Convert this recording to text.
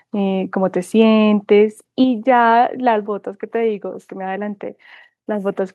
eh, cómo te sientes y ya las botas que te digo, es que me adelanté, las botas